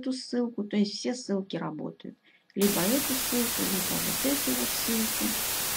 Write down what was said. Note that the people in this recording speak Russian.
ссылку, то есть все ссылки работают, либо эту ссылку, либо вот эту вот ссылку.